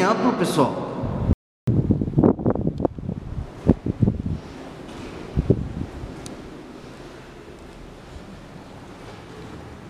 amplo, pessoal.